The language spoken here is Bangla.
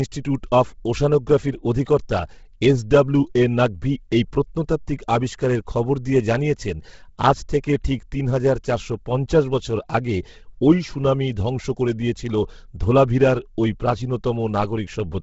ইনস্টিটিউট অফ ওশ্যানোগ্রাফি’র অধিকর্তা এস.ডব্লিউ.এ নাকভি এই প্রত্নতাত্ত্বিক আবিষ্কারের খবর দিয়ে জানিয়েছেন, ‘‘আজ থেকে ঠিক তিন হাজার চারশো পঞ্চাশ বছর আগে ওই সুনামি ধ্বংস করে দিয়েছিল ধোলাভিরার ওই প্রাচীনতম নাগরিক সভ্যতাকে"